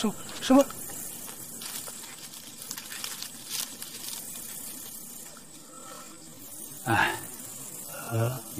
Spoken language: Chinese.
什什么？哎，